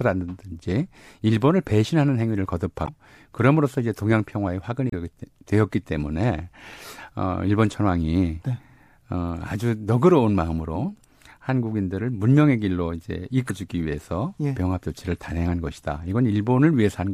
촉살한다든지 일본을 배신하는 행위를 거듭하고 그럼으로써 이제 동양 평화의 화근이 되었기 때문에 어 일본 천황이 네. 어 아주 너그러운 마음으로 한국인들을 문명의 길로 이제 이끌어주기 위해서 예. 병합 조치를 단행한 것이다. 이건 일본을 위해서 한